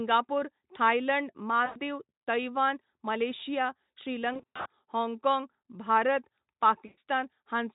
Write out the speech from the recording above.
Singapore, Thailand, Maldives, Taiwan, Malaysia, Sri Lanka, Hong Kong, Bharat, Pakistan हांचो